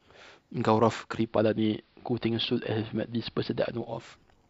Gaurav Kripalani and Khoo Teng Soon has met this person that I know of